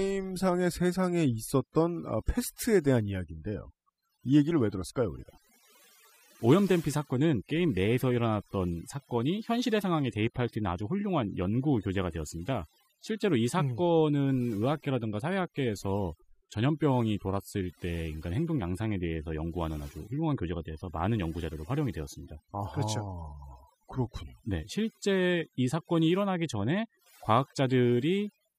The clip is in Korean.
게임상의 세상에 있었던 아, 패스트에 대한 이야기인데요. 이 얘기를 왜 들었을까요, 우리가? 오염된 피 사건은 게임 내에서 일어났던 사건이 현실의 상황에 대입할 수 있는 아주 훌륭한 연구 교재가 되었습니다. 실제로 이 사건은 음. 의학계라든가 사회학계에서 전염병이 돌았을 때 인간 그러니까 행동 양상에 대해서 연구하는 아주 훌륭한 교재가 돼서 많은 연구 자료로 활용이 되었습니다. 아, 그렇죠. 그렇군요. 네, 실제 이 사건이 일어나기 전에 과학자들이